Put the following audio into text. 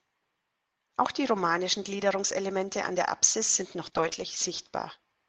Auch die romanischen Gliederungselemente an der Apsis sind noch deutlich sichtbar.